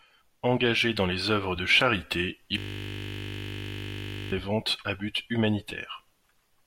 Engagé dans les œuvres de charité, il des ventes à but humanitaire.